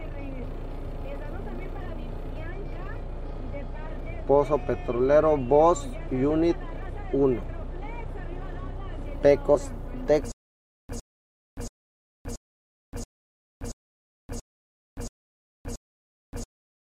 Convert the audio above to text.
Pozo Petrolero Boss Unit 1. Pecos, Texas